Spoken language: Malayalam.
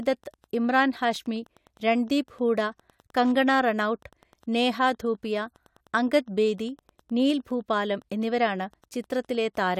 ദത്ത്, ഇമ്രാൻ ഹാഷ്മി, രൺദീപ് ഹൂഡ, കങ്കണ റണൌട്ട്, നേഹ ധൂപിയ, അംഗദ് ബേദി, നീൽ ഭൂപാലം എന്നിവരാണ് ചിത്രത്തിലെ